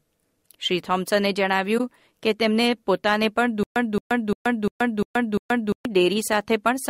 શ્રી થોમ્સને જણાવ્યું કે તેમને પોતાને પણ ડેરી સાથે પણ